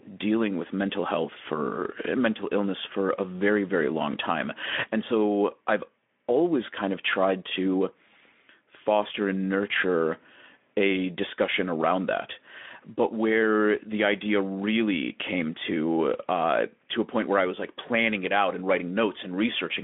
dealing with mental health for mental illness for a very, very long time. And so I've always kind of tried to foster and nurture a discussion around that. But where the idea really came to uh, to a point where I was like planning it out and writing notes and researching